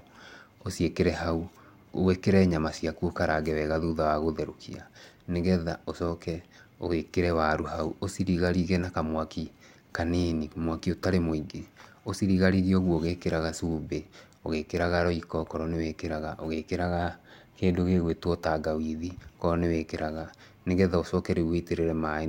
ũciĩkĩre hau. Wĩkĩre nyama ciaku ũkarange wega thutha wa gũtherũkia. Nĩgetha ũcoke wĩkĩre waru hau. Ũcirigarige na kamwaki kanini, mwaki ũtarĩ mũingĩ. Ũcirigarige ũguo ũgekĩra gacumbĩ, ũgĩkĩraga royco okorwo nĩ wĩkĩraga. Ũgĩkĩraga kĩndũ gĩgũĩtwo tangawithi okorwo nĩ wĩkĩraga. Nĩgetha ũcoke rĩu wĩitĩrĩre maaĩ